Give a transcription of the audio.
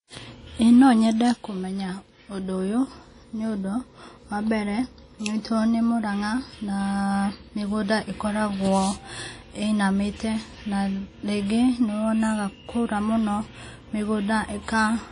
Ĩĩ no nyende kũmenya ũndũ ũyũ nĩ ũndũ, wa mbere, gwitũ nĩ mũrang'a na mĩgũnda ĩkoragwo ĩinamĩte na rĩngĩ nĩ wonaga kwaura mũno mĩgũnda ĩka,